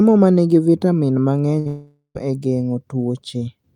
ma nigi vitamin mang'eny e geng'o tuoche.